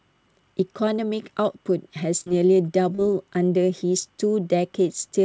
economic output has nearly doubled under his two decades